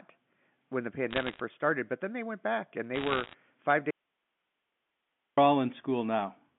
when the pandemic first started, but then they went back and they were five days all in school now.